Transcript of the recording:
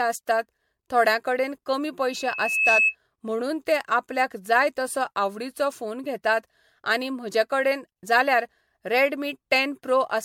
आसतात थोड्या कडेन कमी पयशें आसतात म्हणून ते आपल्याक जाय तसो आवडीचो फोन घेतात आनी म्हजे कडेन जाल्यार रेडमी टेन प्रो